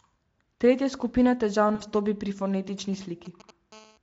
Tretja skupina težav nastopi pri fonetični sliki.